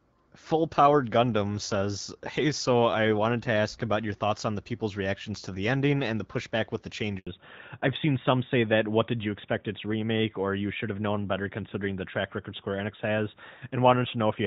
Full Powered Gundam says, Hey, so I wanted to ask about your thoughts on the people's reactions to the ending and the pushback with the changes. I've seen some say that what did you expect its remake, or you should have known better considering the track record Square Enix has, and wanted to know if you